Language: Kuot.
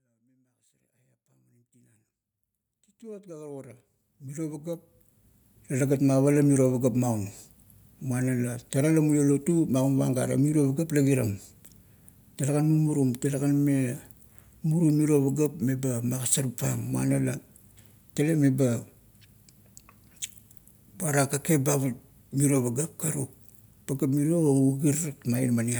la ime magasar eap pam onim tinan. Tituot, ga karukara, miro pagap, talegat mavala miro pagap maun. Muana la, tara la muio lotu, magimavang gare miro pagap la kiram. Talegan mumurum, talegan mime murum miro pagap, meba magasarpang, muana la tale meba parang kakep ba ma miro pagap, karuk, pagap miro u ugirat ma inamaniap.